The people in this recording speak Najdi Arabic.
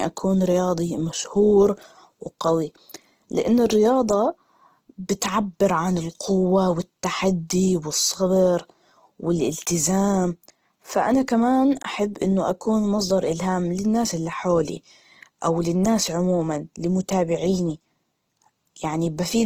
أكون رياضي مشهور وقوي, لأن الرياضة بتعبر عن القوة والتحدي والصبر والإلتزام, فأنا كمان أحب إنه أكون مصدر إلهام للناس اللي حولي, أو للناس عموماً, لمتابعيني, يعني بفيد